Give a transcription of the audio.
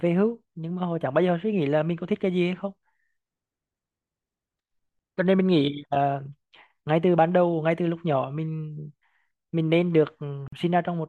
về hưu nhưng mà họ chẳng bao giờ suy nghĩ là mình có thích cái gì hay không cho nên mình nghĩ à, ngay từ ban đầu ngay từ lúc nhỏ mình mình nên được ừ, sinh ra trong một